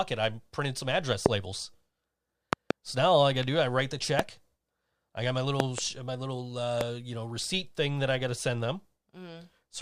it," I printed some address labels. So now all I got to do, I write the check. I got my little my little uh, you know receipt thing that I got to send them. Mm-hmm. So